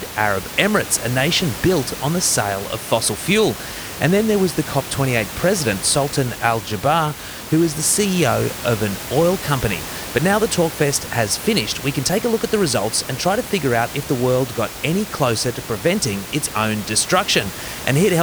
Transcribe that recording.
Arab Emirates, a nation built on the sale of fossil fuel. And then there was the COP28 president, Sultan Al Jaber, who is the CEO of an oil company. But now the Talkfest has finished, we can take a look at the results and try to figure out if the world got any closer to preventing its own destruction. And here to